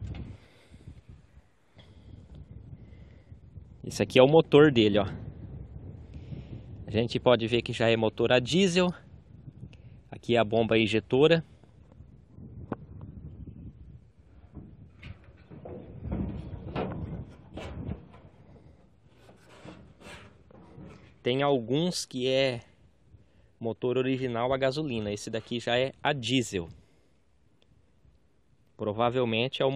Esse aqui é o motor dele, ó. A gente pode ver que já é motor a diesel. Aqui é a bomba injetora. Tem alguns que é motor original a gasolina, esse daqui já é a diesel. Provavelmente é o